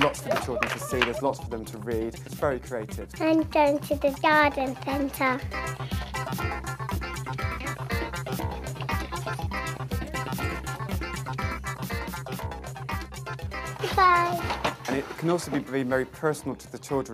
lots for the children to see, there's lots for them to read. It's very creative. I'm going to the garden centre. Bye it can also be very personal to the children